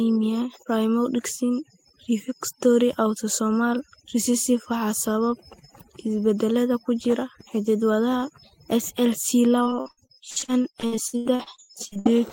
anemia pyridoxine refractory autosomal recessive waxaa sababa isbeddellada ku jira hidda-wadaha SLClawo shaanAseddax sidded.